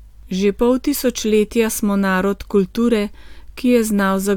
Že pol tisočletja smo narod kulture, ki je znal